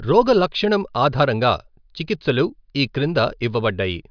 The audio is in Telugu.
రోగలక్షణం ఆధారంగా చికిత్సలు ఈ క్రింద ఇవ్వబడ్డాయి.